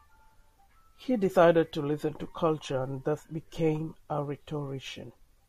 He decided to listen to Culture and thus became a rhetorician.